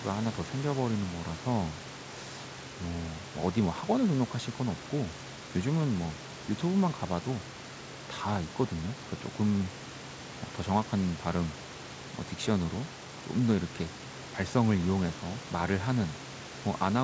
하나 더 생겨버리는 거라서 뭐 어디 뭐 학원을 등록하실 건 없고 요즘은 뭐 유튜브만 가봐도 다 있거든요. 그러니까 조금 뭐더 정확한 발음, 뭐 딕션으로 좀 더 이렇게 발성을 이용해서 말을 하는 뭐